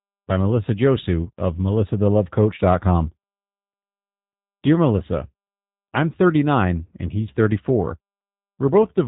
By Melissa Josue of melissathelovecoach.com. Dear Melissa, I'm 39 and he's 34. We're both